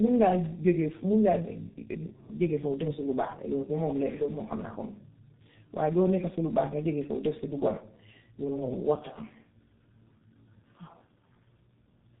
mun ngaa jege mun ngaa jege foofu defar ci lu baax. Lool de moom. Loolu moom xam naa ko moom. Waaye doo nekka si lu barke jóge foofu dem si lu bon. Loolu moom warta am, waaw.